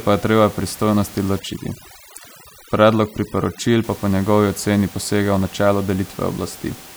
pa je treba pristojnosti ločiti, predlog priporočil pa po njegovi oceni posega v načelo delitve oblasti.